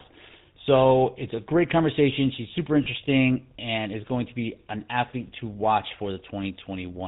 So it's a great conversation. She's super interesting and is going to be an athlete to watch for the 2021